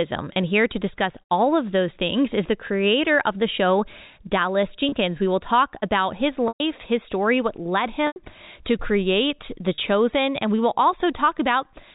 And here to discuss all of those things is the creator of the show, Dallas Jenkins. We will talk about his life, his story, what led him to create The Chosen, and we will also talk about